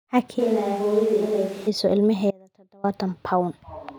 Maxaa keenaya hooyadii in ay bixiso ilmaheeda dadawatan pond.